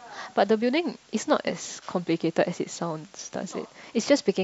but the building is not as complicated as it sounds does it it just picking